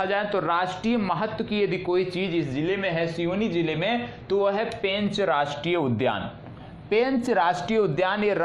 जाए तो राष्ट्रीय महत्व की यदि कोई चीज़ इस जिले में है सिवनी जिले में तो वह है पेंच राष्ट्र राष्ट्रीय उद्यान पेंच राष्ट्रीय उद्यान ये